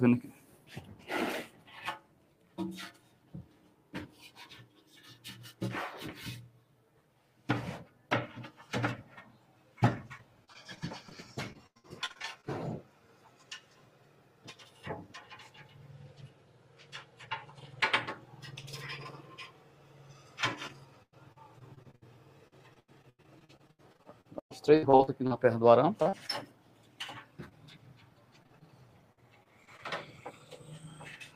vendo aqui. Dá umas três voltas aqui na perna do arame, tá?